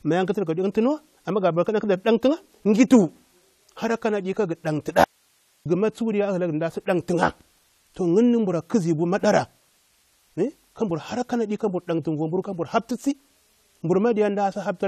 maya'ua kha tura gade kwa ɗantiniwa amma ga pila kan ɗantiya ghitu kara hara kanaɗi kara ɗantiɓa guma a helaga mdasu dantu'ya yinni mbura kisibu maɗara, kabur hara kanaƙi kabur ɗantu vumbur mburu madiya mdasi hapta